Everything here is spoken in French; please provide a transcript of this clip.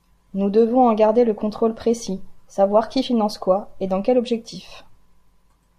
Nous devons en garder le contrôle précis, savoir qui finance quoi et dans quel objectif.